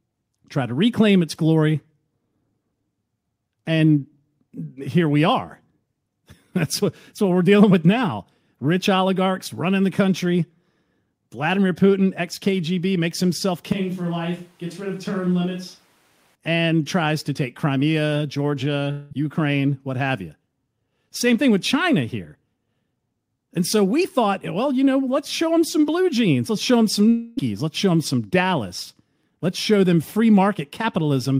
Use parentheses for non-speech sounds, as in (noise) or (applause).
try to reclaim its glory, and here we are. (laughs) That's what, that's what we're dealing with now. Rich oligarchs running the country. Vladimir Putin, ex KGB, makes himself king for life, gets rid of term limits, and tries to take Crimea, Georgia, Ukraine, what have you. Same thing with China here. And so we thought, well, you know, let's show them some blue jeans. Let's show them some Nikes. Let's show them some Dallas. Let's show them free market capitalism.